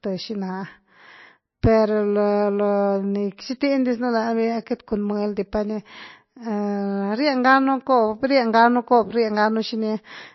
th xina ah, per lo- lo ni chotiñdis nú lavi, queity cun mëly di pani, rienganu cobr, rienganu cobr, rienganu xini ah